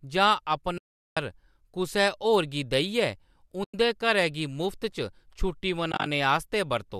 जां अपना घर कुसै होर गी देइयै उंʼदे घरै गी मुफ्त च छुट्टी मनाने आस्तै बरतो।